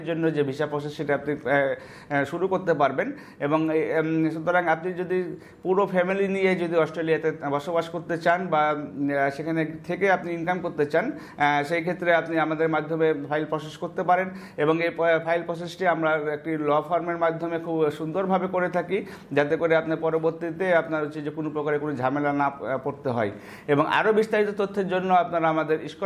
জন্য যে visa process সেটা আপনি শুরু করতে করতে পারবেন এবং সুতরাং আপনি যদি পুরো ফ্যামিলি নিয়ে যদি অস্ট্রেলিয়াতে বসবাস করতে চান বা সেখানে থেকে আপনি ইনকাম করতে চান সেই ক্ষেত্রে আপনি আমাদের মাধ্যমে ফাইল প্রসেস করতে পারেন এবং এই ফাইল প্রসেসটি আমরা একটি ল ফর্মের মাধ্যমে খুব সুন্দরভাবে করে থাকি যাতে করে আপনার পরবর্তীতে আপনার হচ্ছে যে কোনো প্রকারের কোনো ঝামেলা না পড়তে হয় এবং আরও বিস্তারিত তথ্যের জন্য আপনারা আমাদের স্কুলে